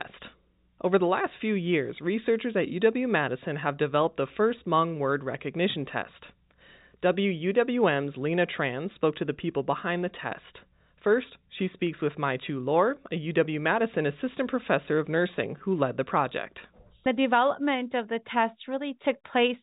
test. Over the last few years, researchers at UW Madison have developed the first Hmong word recognition test. WUWM's Lena Tran spoke to the people behind the test. First, she speaks with Mai Chu Lor, a UW Madison assistant professor of nursing who led the project the development of the test really took place